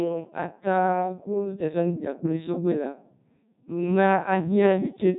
ata kʋ tɛsɛ wanɩ dʒakplo esogbe la maxia ɩtsede